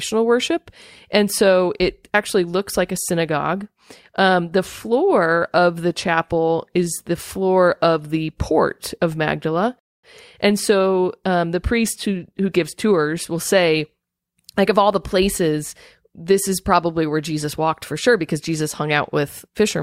worship, and so it actually looks like a synagogue. Um, the floor of the chapel is the floor of the port of Magdala, and so um, the priest who who gives tours will say like, of all the places, this is probably where Jesus walked for sure because Jesus hung out with fishermen